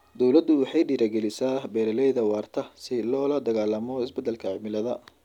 Dawladdu waxay dhiirigelisaa beeralayda waarta si loola dagaallamo isbeddelka cimilada.